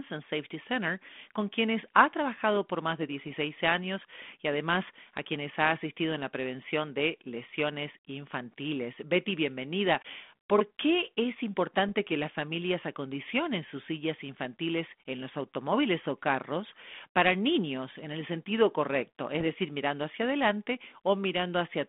and Safety Center, con quienes ha trabajado por más de 16 años y además a quienes ha asistido en la prevención de lesiones infantiles. Betty, bienvenida. ¿Por qué es importante que las familias acondicionen sus sillas infantiles en los automóviles o carros para niños en el sentido correcto, es decir, mirando hacia adelante o mirando hacia